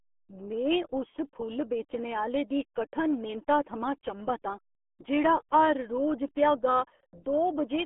में उस फुल्ल बेचने आह्‌ले दी कठन मेह्नता थमां चंभत आं जेह्ड़ा हर रोज भ्यागा दो बजे